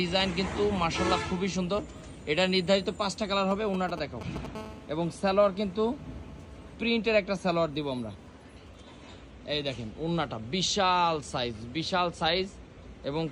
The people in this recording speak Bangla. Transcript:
ডিজাইন কিন্তু মার্শাল্লাহ খুবই সুন্দর এটা নির্ধারিত পাঁচটা কালার হবে ওনাটা দেখাও এবং স্যালোয়ার কিন্তু প্রিন্টের একটা স্যালোয়ার দিব আমরা এই দেখেন ওনাটা বিশাল সাইজ বিশাল সাইজ এবং